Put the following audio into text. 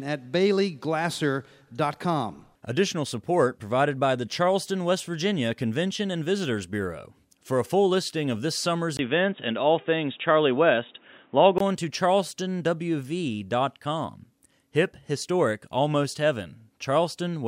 at baileyglasser.com. Additional support provided by the Charleston, West Virginia Convention and Visitors Bureau. For a full listing of this summer's events and all things Charlie West, log on to charlestonwv.com. Hip, historic, almost heaven, Charleston,